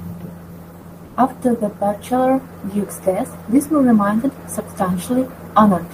After the bachelor Duke's death, Lismore remained substantially unaltered.